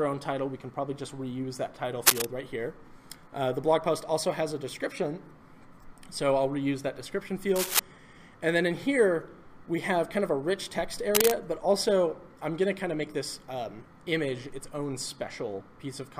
own title. We can probably just reuse that title field right here. Uh, the blog post also has a description, so I'll reuse that description field. And then in here, we have kind of a rich text area, but also I'm going to kind of make this um, image its own special piece of